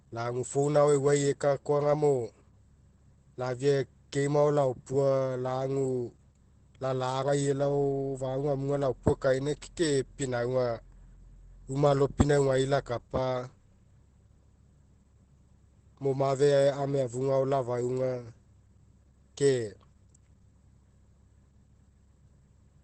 lafia game ao laopua lagu lalagai elao fagau gamuga laopo ekaina ke pinauga uma alo pinaugai lakapa mo mafe anieafuga ke